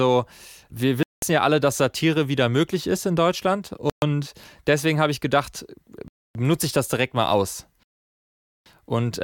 Also wir wissen ja alle, dass Satire wieder möglich ist in Deutschland und deswegen habe ich gedacht, nutze ich das direkt mal aus und